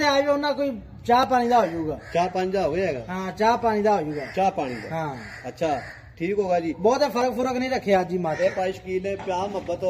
ਤੇ ਆਵੇ ਉਹਨਾਂ ਕੋਈ ਚਾਹ ਪਾਣੀ ਦਾ ਹੋ ਜਾਊਗਾ ਚਾਹ ਪਾਣੀ ਦਾ ਹੋ ਜਾਏਗਾ ਹਾਂ ਚਾਹ ਪਾਣੀ ਦਾ ਹੋ ਜਾਊਗਾ ਚਾਹ ਪਾਣੀ ਦਾ ਹਾਂ ਅੱਛਾ ਠੀਕ ਹੋਗਾ ਜੀ ਬਹੁਤਾ ਫਰਕ ਫੁਰਕ ਨਹੀਂ ਰੱਖਿਆ ਜੀ ਮਾਤੇ ਇਹ ਭਾਈ ਸ਼ਕੀਲ ਨੇ ਪਿਆਰ ਮੁਹੱਬਤ